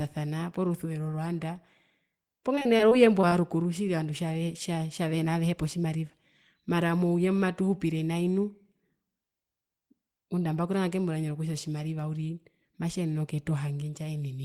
poo rusuvero rwaanda poo ngahino yari ouye imbo warukuru tjiri ovandu tjave tjavehena aavehepa otjimariva. mara mouye mumatuhupire nai nu, ngunda mbakurama kembo randje rokutja otjimariva matjiyenene okuyeta ohange ndjaenene